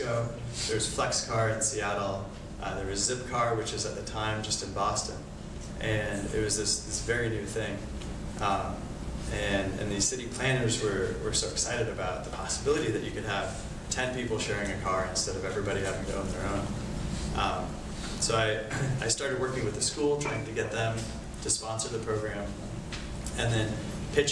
There was Flexcar in Seattle. Uh, there was Zipcar, which is at the time just in Boston, and it was this this very new thing. Um, and, and these city planners were, were so excited about the possibility that you could have 10 people sharing a car instead of everybody having to own their own. Um, so I, I started working with the school, trying to get them to sponsor the program, and then